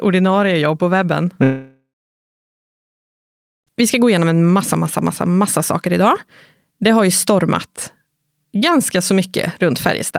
ordinarie jobb på webben. Vi ska gå igenom en massa, massa, massa, massa saker idag. Det har ju stormat ganska så mycket runt Färjestad.